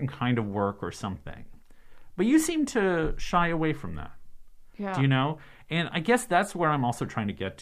kind of work or something? But you seem to shy away from that. Yeah. Do you know? And I guess that's where I'm also trying to get